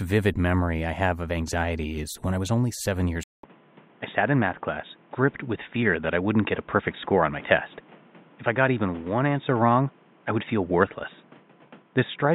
vivid memory I have of anxiety is when I was only seven years old. I sat in math class, gripped with fear that I wouldn't get a perfect score on my test. If I got even one answer wrong, I would feel worthless. This striving